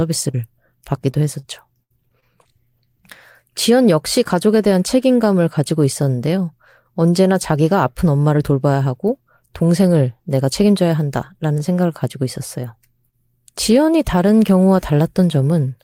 서비스를 받기도 했었죠. 지연 역시 가족에 대한 책임감을 가지고 있었는데요. 언제나 자기가 아픈 엄마를 돌봐야 하고 동생을 내가 책임져야 한다라는 생각을 가지고 있었어요. 지연이 다른 경우와 달랐던 점은